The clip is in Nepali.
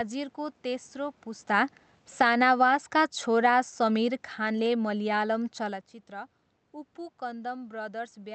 नाजिरको तेस्रो पुस्ता, सानावासका छोरा समिर खानले मलयालम चलचित्र उप्पुकन्दम ब्रदर्स